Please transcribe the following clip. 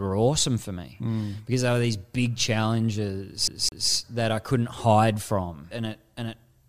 were awesome for me mm. because they were these big challenges that I couldn't hide from, and it and it